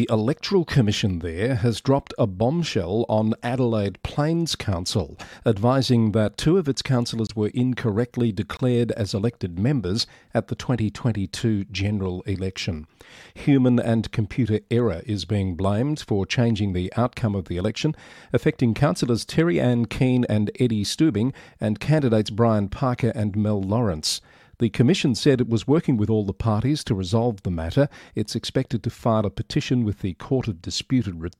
Electoral Commission there has dropped a bombshell on Adelaide Plains Council, advising that two of its councillors were incorrectly declared as elected members at the 2022 general election. Human and computer error is being blamed for changing the outcome of the election, affecting councillors Terry Ann Keane and Eddie Stubing, and candidates Brian Parker and Mel Lawrence. The Commission said it was working with all the parties to resolve the matter. It's expected to file a petition with the Court of Disputed